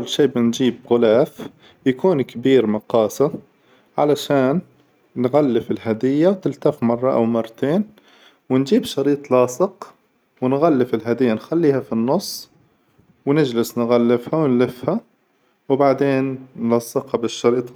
شي بنجيب غلاف يكون كبير مقاسه علشان نغلف الهدية وتلتف مرة أو مرتين، ونجيب شريط لاصق، ونغلف الهدية نخليها في النص ونجلس نغلفها ونلفها وبعدين نلصقها بالشريط